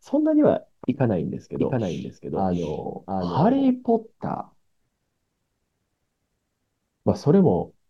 そんなにはいかないんですけど、あの、ハリー・ポッター、まあ、それも、